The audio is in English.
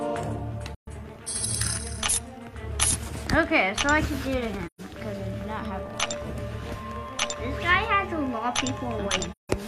that's all Okay, so I can do to him because I do not have. This guy has a lot of people away here.